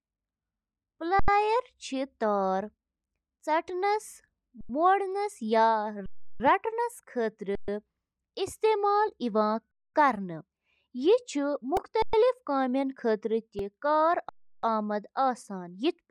اکھ digital camera, یتھ digicam تہِ ونان چھِ، چھُ اکھ کیمرا یُس ڈیجیٹل میموری منٛز فوٹو رٹان چھُ۔